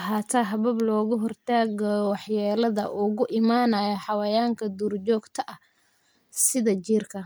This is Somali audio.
lahaataa habab looga hortagayo waxyeelada uga imanaysa xayawaanka duurjoogta ah sida jiirka.